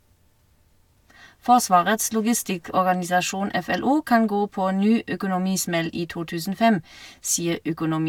Forsvarets logistikkorganisasjon (FLO) kan gå på ny økonomismell i 2005, sier